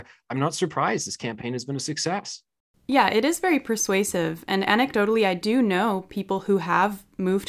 I'm not surprised this campaign has been a success. Yeah, it is very persuasive. And anecdotally, I do know people who have moved